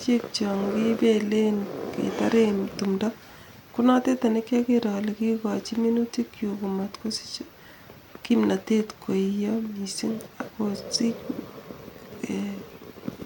kerichek chakipelen, ketaren tumdo konotet ne kiakere ale kiikochi minutikchu komatkosich kimnatet koiiyo mising akosich ee